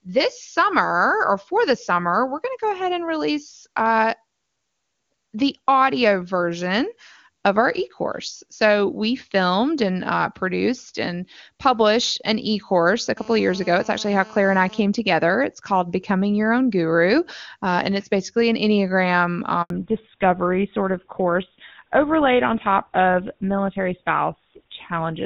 This summer, or for the summer, we're going to go ahead and release uh, the audio version of our e-course. So we filmed and uh, produced and published an e-course a couple of years ago. It's actually how Claire and I came together. It's called Becoming Your Own Guru, uh, and it's basically an Enneagram um, discovery sort of course overlaid on top of military spouse challenges